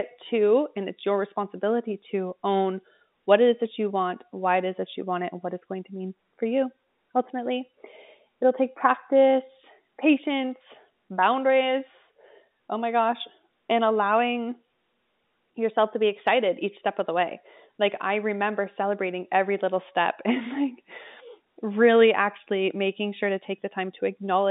to, and it's your responsibility to own what it is that you want, why it is that you want it, and what it's going to mean for you ultimately. It'll take practice, patience, boundaries oh my gosh, and allowing yourself to be excited each step of the way. Like I remember celebrating every little step and like really actually making sure to take the time to acknowledge